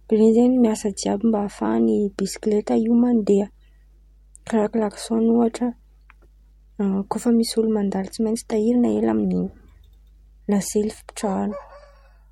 ren̈y zen̈y miasa jiàby mba hafahan̈y biskilety io mandeha karàha klakisiôny ôhatra kô fa misy olo mandalo tsy maintsy tahorin̈y hely amin̈'iny, lasely fipetrahan̈a,